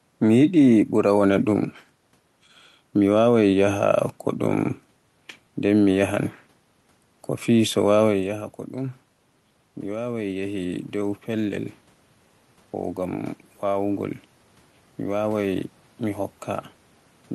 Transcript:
Mi yɗaɗi ɓuri am wonaa ɗum, mi waawi yaha ko ɗum nden mi yahan. Ko fii, so mi waawi yaha ko ɗum, mi waawi yahi dow pellel fow ngam waawugol. Mi waawata hokka, mi